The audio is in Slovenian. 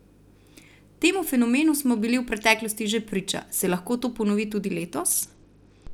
Temu fenomenu smo bili v preteklosti že priča, se lahko to ponovi tudi letos?